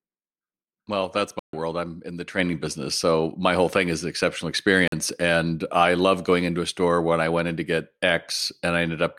well, that's world. I'm in the training business. So my whole thing is exceptional experience. And I love going into a store when I went in to get X and I ended up